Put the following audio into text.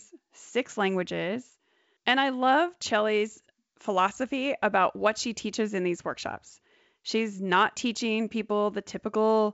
six languages. And I love Chellie's philosophy about what she teaches in these workshops. She's not teaching people the typical,